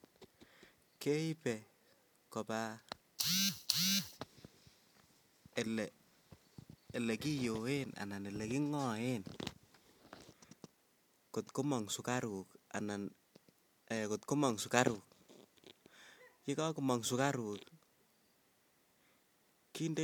keibe kobaa elekiyoen alaan eleking'oen kot komong sukaruk anan kot komong sukaruk, yekokomong sukaruk kinde